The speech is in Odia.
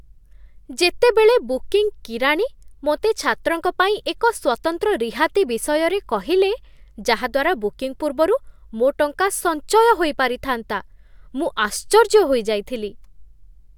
ଯେତେବେଳେ ବୁକିଂ କିରାଣୀ ମୋତେ ଛାତ୍ରଙ୍କ ପାଇଁ ଏକ ସ୍ୱତନ୍ତ୍ର ରିହାତି ବିଷୟରେ କହିଲେ, ଯାହାଦ୍ଵାରା ବୁକିଂ ପୂର୍ବରୁ ମୋ ଟଙ୍କା ସଞ୍ଚୟ ହୋଇପାରିଥାନ୍ତା, ମୁଁ ଆଶ୍ଚର୍ଯ୍ୟ ହୋଇଯାଇଥିଲି